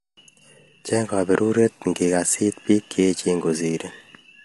Cheng kaberuret ngikasiit bik cheechen kosirin